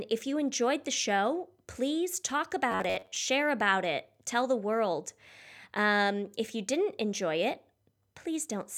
if you enjoyed the show, please talk about it, share about it, tell the world. Um, if you didn't enjoy it, please don't